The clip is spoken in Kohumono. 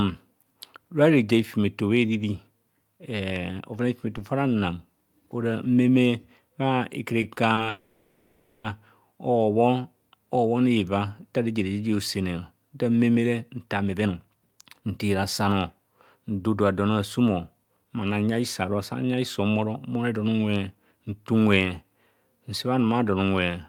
bha rete a hifinume to. bha eriri bhoven a. Hifumeto fa nanang ora. Mmeme bhaa ikarika obho. Obhoneva nta reje rejaja hosene nta meme re ntang rhevend, nthi rasano ndooda don asumo mma nanyaiso ara. Sanya iso bhoro mmonne don unwe nte unwe nkebha anwma don unwe